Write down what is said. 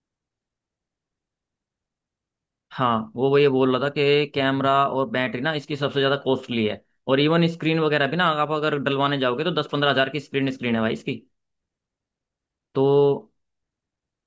हाँ वो ये बोल रहा था कि कैमरा और बैटरी ना इसकी सबसे ज्यादा कॉस्टली है और इवन स्क्रीन वगैरह भी ना आप अगर डलवाने जाओगे तो दस पंद्रह हजार की स्क्रीन स्क्रीन है भाई इसकी तो